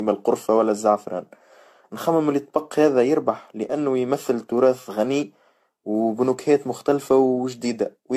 كيما القرفة والا الزعفران نخمم الأطباق هذا يربح لانه يمثل تراث غني وبنكهات مختلفة وجديدة